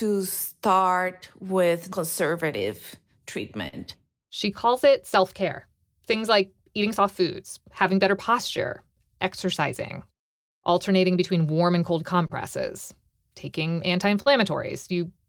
to start with conservative treatment she calls it self-care things like eating soft foods having better posture exercising alternating between warm and cold compresses taking anti inflammatories. You